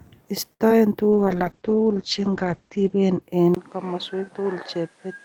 Istoe tuguuk alak tugul che ng'atiben eng' komoswek tugul che petei